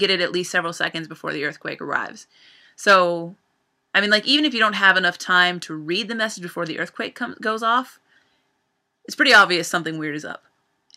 get it at least several seconds before the earthquake arrives. So, I mean, like, even if you don't have enough time to read the message before the earthquake comes, goes off, it's pretty obvious something weird is up